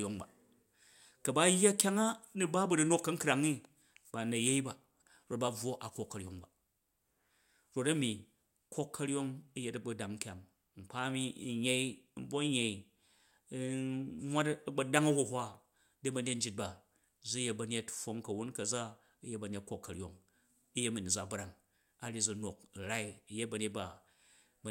ka̱ryong ba, ku ba yya kyong a na ba ba̱ du̱nok ka̱nkrong ni ban na̱ yei ba rot ba bvwo a̱ kok karyong ba, rot ani kok ka̱ryong yet a̱gbadang nkyang akpa mi nyei n bvon yei u mwaat a̱gbadong a̱buhwa di ba̱nyet njit ba zu yet banyet pfwong ka̱wun ka̱za u̱yet ba̱nyet kok ka̱ryong, u. yemi nu za brang a aryi zu nok u̱ rai u̱ yet ba̱nyet ba